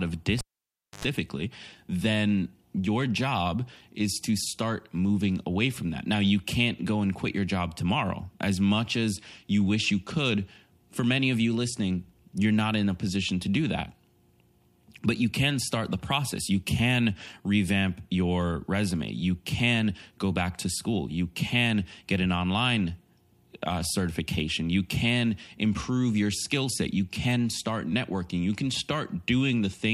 of distress specifically, then your job is to start moving away from that. Now, you can't go and quit your job tomorrow. As much as you wish you could, for many of you listening, you're not in a position to do that. But you can start the process. You can revamp your resume. You can go back to school. You can get an online uh, certification. You can improve your skill set. You can start networking. You can start doing the things